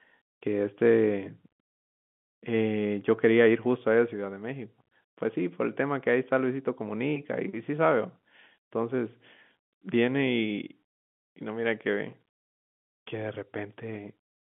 que este, eh, yo quería ir justo a Ciudad de México. Pues sí, por el tema que ahí está Luisito Comunica y, sí sabe. ¿va? Entonces viene y, y no mira que ve. que de repente